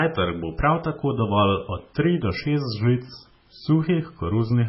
zajtrk bo prav tako dovolj od tri do šest žlic suhih koruznih